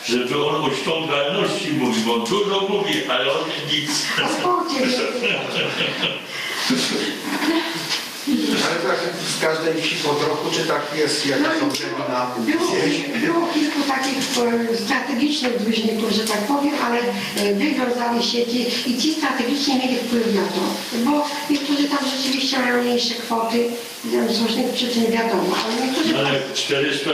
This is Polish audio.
żeby on o ściągalności mówił, bo on dużo mówi, ale on nic. A spójrzcie, Ale tak w każdej wsi po trochu, czy tak jest jakaś no, odrębna było, było kilku takich e, strategicznych dłużników, że tak powiem, ale e, wywiązali sieci i ci strategicznie mieli wpływ na to. Bo niektórzy tam rzeczywiście mają mniejsze kwoty, z różnych przyczyn wiadomo, ale niektórzy... No jak